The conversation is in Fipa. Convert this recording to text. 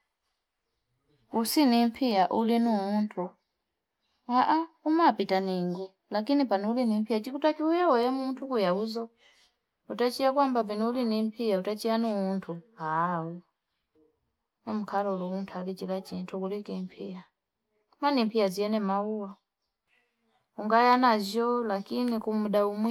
Usinu mpia, ulinu uuntu. Haa, haa, umapita ningu. Lakini panuli ni mpia. Chikutakia uwe muuntu, uwe auzo. Utachia kwamba panuli ni mpia, utachia unu uuntu. Aaawe. Wamu karulu unta alichila chiyentu kulike mpia. Ma mpia zine maua. Ungawa na ziuuu lakini kumuda umwi